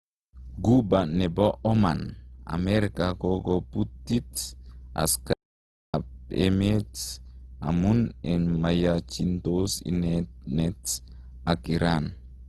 Ghuba nepo Oman,:amerika kokoputit askarika amet amun en mayachitos inenet ak iran